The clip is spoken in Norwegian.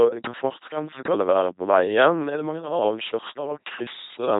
Ka fartsgrense skal det være på veien, er det mange avkjørsler og kryss og